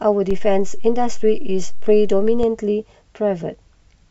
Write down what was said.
our defence industry is predominantly private